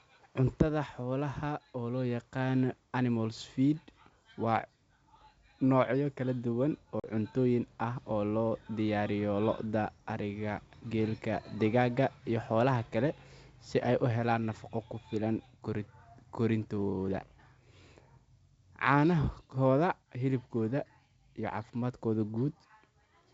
Cuntada xoolaha, oo loo yaqaan animal feeds, waa noocyo kala duwan oo cuntooyin ah oo loo diyaariyo lo’da, ariga, geela, digaagga, iyo xoolaha kale si ay u helaan nafaqo ku filan korriinkooda, caanahooda, hilibkooda iyo caafimaadkooda guud.